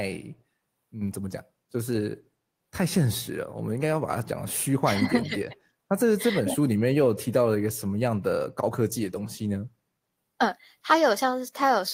嗯，怎么讲，就是。太现实了，我们应该要把它讲的虚幻一点点。那这这本书里面又提到了一个什么样的高科技的东西呢？嗯，它有像，它有